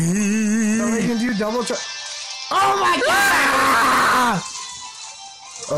so we can do double. jump. Oh my god! Oh